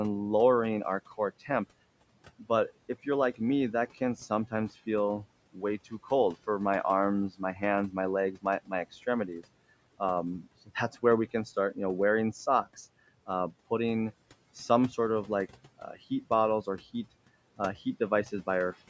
in lowering our core temp. But if you're like me, that can sometimes feel way too cold for my arms, my hands, my legs, my my extremities. Um, so that's where we can start, you know, wearing socks, uh, putting some sort of like uh, heat bottles or heat uh, heat devices by our